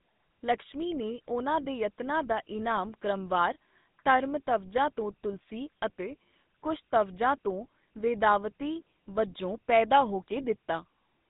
ਲਕਸ਼ਮੀ ਨੇ ਉਹਨਾਂ ਦੇ ਯਤਨਾਂ ਦਾ ਇਨਾਮ ਕ੍ਰਮਵਾਰ ਧਰਮਧਵਜਾ ਤੋਂ ਤੁਲਸੀ ਅਤੇ ਕੁਸ਼ਧਵਜਾ ਤੋਂ ਵੇਦਾਵਤੀ ਵਜੋਂ ਪੈਦਾ ਹੋ ਕੇ ਦਿੱਤਾ।